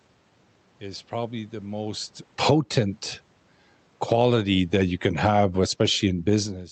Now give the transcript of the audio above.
is probably the most potent quality that you can have, especially in business,